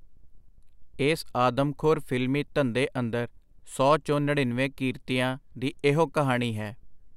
ਏਸ ਆਦਮਖੋਰ ਫਿਲਮੀ ਧੰਦੇ ਅੰਦਰ ਸੌ ਚੋਂ ਨੜਿੰਨਵੇਂ ਕਿਰਤੀਆਂ ਦੀ ਇਹੋ ਕਹਾਣੀ ਹੈ.